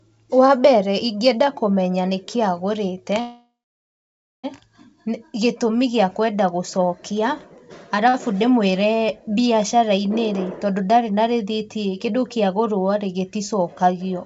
Wambere ingĩenda kũmenya nĩkĩĩ agũrĩte, gĩtũmi gĩakwenda gũcokia, arabu ndĩmwĩre mbiacara-inĩ rĩ, tondũ ndarĩ na rĩthitiĩ, kĩndũ kĩagũrwo rĩ, gĩticokagio,